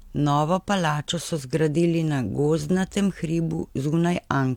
Novo palačo so zgradili na gozdnatem hribu zunaj